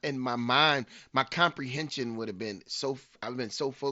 in my mind my comprehension would have been so i've been so focused